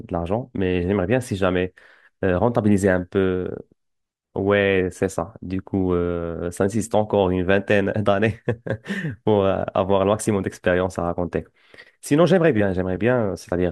de l'argent, mais j'aimerais bien, si jamais, euh, rentabiliser un peu Ouais, c'est ça. Du coup, euh, ça nécessite encore une vingtaine d'années pour euh, avoir le maximum d'expérience à raconter. Sinon, j'aimerais bien, j'aimerais bien, euh, c'est-à-dire